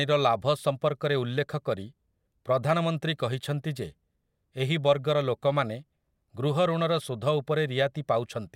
ଲାଭ ସମ୍ପର୍କରେ ଉଲ୍ଲେଖକରି ପ୍ରଧାନମନ୍ତ୍ରୀ କହିଛନ୍ତି ଯେ ଏହି ବର୍ଗର ଲୋକମାନେ ଗୃହଋଣର ସୁଧ ଉପରେ ରିଆତି ପାଉଛନ୍ତି